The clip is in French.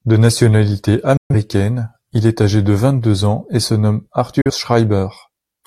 De nationalité américaine, il est âgé de vingt-deux ans et se nomme Arthur Schreiber.